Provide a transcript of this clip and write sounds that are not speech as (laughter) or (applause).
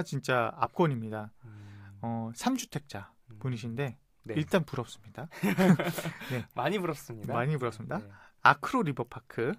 진짜 압권입니다. 음... 어, 3주택자 음... 분이신데 네. 일단 부럽습니다. (laughs) 네. 많이 부럽습니다. 많이 부럽습니다. 네. 아크로 리버파크